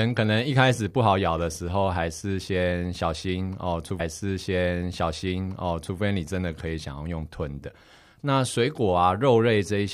可能一开始不好咬的时候，还是先小心哦，除非你真的可以想要用吞的。那水果啊、肉类这一